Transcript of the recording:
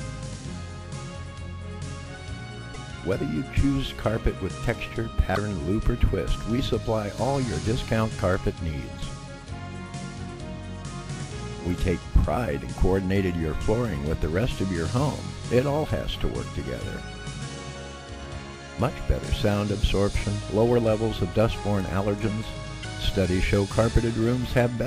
Whether you choose carpet with texture, pattern, loop, or twist, we supply all your discount carpet needs. We take pride in coordinating your flooring with the rest of your home. It all has to work together. Much better sound absorption, lower levels of dust-borne allergens, Studies show carpeted rooms have